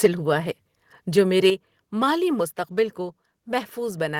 ہوا ہے جو میرے مالی مستقبل کو محفوظ بنا